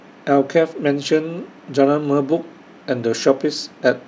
Alkaff Mansion Jalan Merbok and The Shoppes At